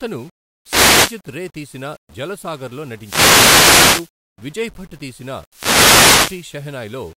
అతను సత్యజిత్ రే తీసిన జలసాగర్లో నటించాడు మరియు విజయ్ భట్ తీసిన గూంజ్ ఉటీ షెహనాయ్లో